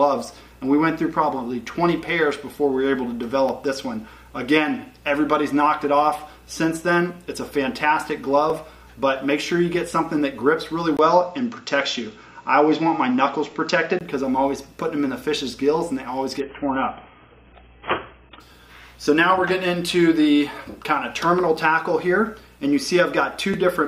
gloves and we went through probably 20 pairs before we were able to develop this one. Again, everybody's knocked it off since then. It's a fantastic glove, but make sure you get something that grips really well and protects you. I always want my knuckles protected because I'm always putting them in the fish's gills and they always get torn up. So now we're getting into the kind of terminal tackle here and you see I've got two different